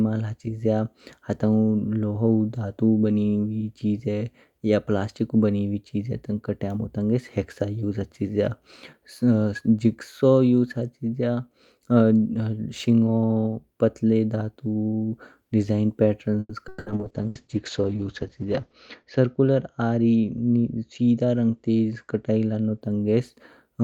इस्तमला हाचिज्या हताउ लोहौ दहतु बनी हुई चीजे या प्लास्टिकु बनी हुई चीजे कतयामो तांगस हेक्सा यूज हाचिज्या। जिक्सॉ यूज हाचिज्या शिनू, पतले दथु, डिज़ाइन पेट्रेन क्तयामो तांगस जिक्सॉ यूज हाचिज्या। सरकुर्र आरी सिदा रंग तेज कटाय लन्नो तांगस